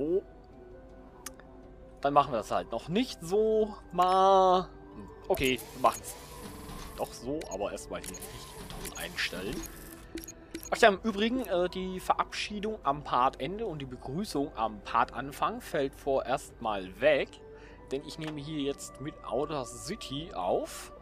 so. Dann machen wir das halt noch nicht so. Mal. Hm, okay, wir machen es Doch so, aber erstmal hier nicht einstellen. Ach ja, im Übrigen, äh, die Verabschiedung am Partende und die Begrüßung am Partanfang fällt vorerst mal weg. Denn ich nehme hier jetzt mit Outer City auf.